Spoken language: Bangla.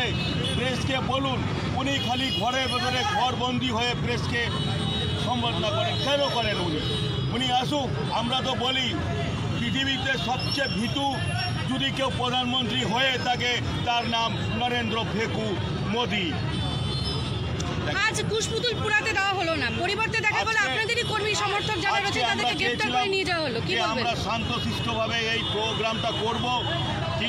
প্রেসকে বলুন উনি খালি ঘরে ভেতরে ঘরবন্দি হয়ে প্রেসকে সম্বর্ধনা করেন কেন করেন উনি উনি আসুক আমরা তো বলি পৃথিবীতে সবচেয়ে ভীতু যদি কেউ প্রধানমন্ত্রী হয়ে থাকে তার নাম নরেন্দ্র ফেকু মোদী আজ কুশপুতুল পুরাতে দেওয়া হলো না পরিবর্তে দেখা গেল আপনাদেরই কর্মী সমর্থক যারা রয়েছে তাদেরকে গ্রেফতার করে নিয়ে যাওয়া হলো কি বলবেন আমরা শান্তশিষ্টভাবে এই প্রোগ্রামটা করব